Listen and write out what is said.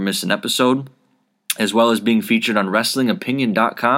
miss an episode, as well as being featured on WrestlingOpinion.com.